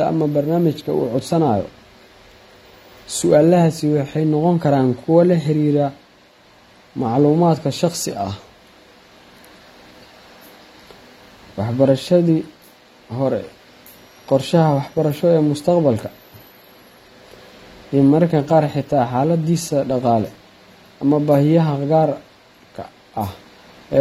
ama barnaamijka uu codsanayo. Su’aalahaasi waxay noqon karaan kuwo la xiriira macluumaadka shaqsiga ah, waxbarashadii hore, qorshaha waxbarasho ee mustaqbalka, iyo mararka qaar xitaa xaaladdiisa dhaqaale ama baahiyaha gaarka ah ee